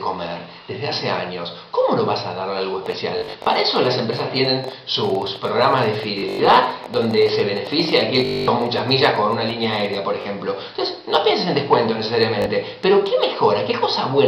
comer desde hace años, ¿cómo no vas a darle algo especial? Para eso las empresas tienen sus programas de fidelidad donde se beneficia aquel muchas millas con una línea aérea, por ejemplo. Entonces, no pienses en descuento necesariamente, pero ¿qué mejora? ¿Qué cosa buena?